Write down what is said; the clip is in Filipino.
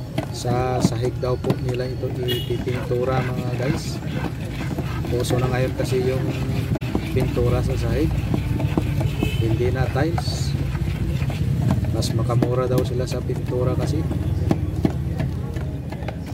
sa sahig daw po nila ito ipipintura mga guys puso na ngayon kasi yung pintura sa sahig hindi na tiles mas makamura daw sila sa pintura kasi